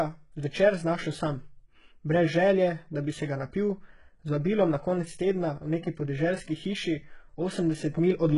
zvečer znašel sam, brez želje, da bi se ga napil, z vabilom na konec tedna v neki podeželski hiši osemdeset milj od